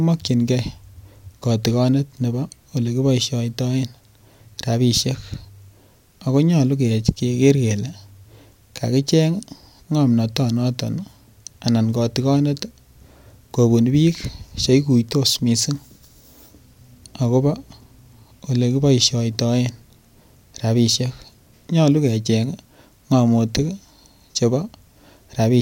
komakyinge kotigonet agobo Ole kiboisiotoen rabisiek ako nyolu keger kele kakicheng ngomnatonoton anan kotigonet kobun bik Che iguitos mising agobo Ole kiboisioten rabisiek nyolu kecheng ngamotik chebo rabisiek